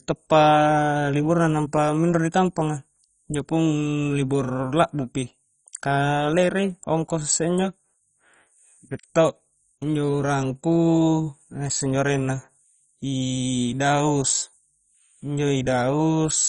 toppa libur na nampa minro ri kampongaa injo pung libur lakbu pi ka lerei ongkoso isse injo, rie to injo urangku inai isse injo arenna daus injo i daus